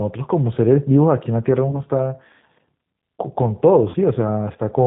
nosotros como seres vivos aquí en la Tierra uno está co- con, todo, ¿sí? O sea, está